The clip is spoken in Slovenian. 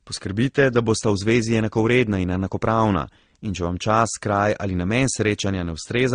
Poskrbite, da bosta v zvezi enakovredna in enakopravna in če vam čas, kraj ali namen srečanja ne ustrezajo,